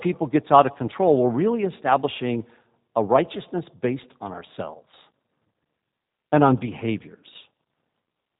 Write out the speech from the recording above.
people gets out of control, we're really establishing a righteousness based on ourselves and on behaviors.